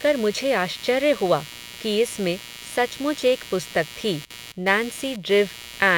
कर मुझे आश्चर्य हुआ, कि इसमें, सचमुच एक पुस्तक थी, नैंसी ड्रिव एण्ड